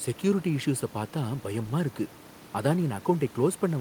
security issues பாத்தா பயமா இருக்கு, அதான் என் அக்கவுண்ட்டை க்ளோஸ் பண்ண